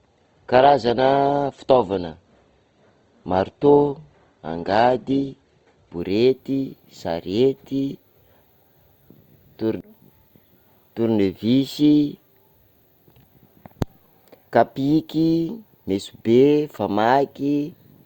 Karazana fitaovana: maritô, angady, borety, sarety, tor- tornevisy, kapiky, mesobe, famaky.